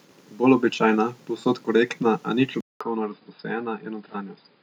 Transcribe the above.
Bolj običajna, povsod korektna, a nič oblikovno razposajena je notranjost.